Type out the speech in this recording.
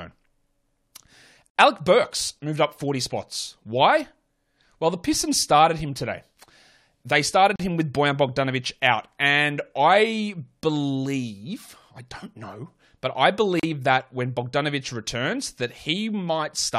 zone. Alec Burks moved up 40 spots. Why? Well, the Pistons started him today. They started him with Bojan Bogdanovic out, and I believe I don't know, but I believe that when Bogdanovic returns, that he might start